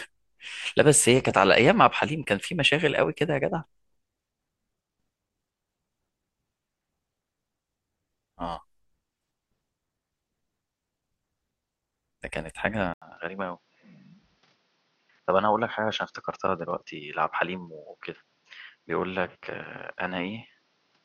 لا بس هي كانت على أيام مع عبد الحليم كان في مشاغل قوي كده يا جدع اه ده كانت حاجة غريبة قوي طب أنا أقول لك حاجة عشان افتكرتها دلوقتي لعبد الحليم وكده بيقول لك آه، أنا إيه